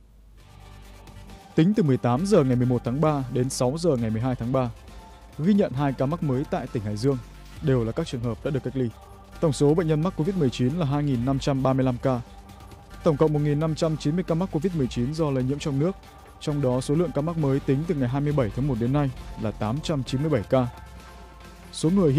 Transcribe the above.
Tính từ 18 giờ ngày 11 tháng 3 đến 6 giờ ngày 12 tháng 3, ghi nhận 2 ca mắc mới tại tỉnh Hải Dương, đều là các trường hợp đã được cách ly. Tổng số bệnh nhân mắc COVID-19 là 2.535 ca. Tổng cộng 1.590 ca mắc COVID-19 do lây nhiễm trong nước trong đó số lượng ca mắc mới tính từ ngày 27 tháng 1 đến nay là 897 ca. Số người